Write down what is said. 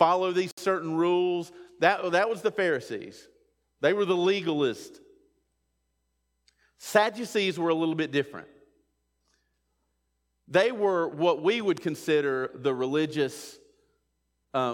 follow these certain rules. That, that was the Pharisees. They were the legalist Sadducees were a little bit different. They were what we would consider the religious uh,